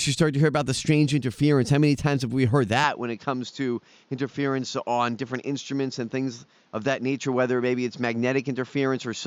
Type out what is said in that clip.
you start to hear about the strange interference. How many times have we heard that when it comes to interference on different instruments and things of that nature, whether maybe it's magnetic interference or